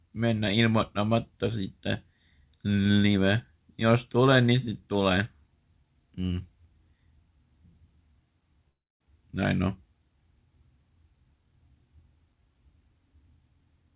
mennä ilmoittamatta sitten live. Jos tulee, niin sitten tulee. Mm. Näin on.